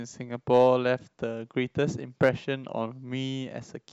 Singapore left the greatest impression on me as a kid